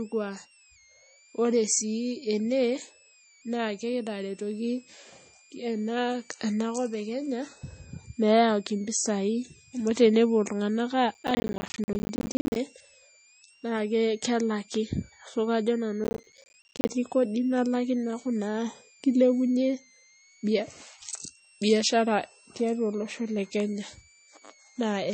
jukua. Ore sii ene naa kegira are ena kop e Kenya peyie etum impisai amuu tenepuo iltunganak aingorr inkiguraitin, naa kelak iropiyiani. Neilepunye ina biasha tele osho le Kenya. Naa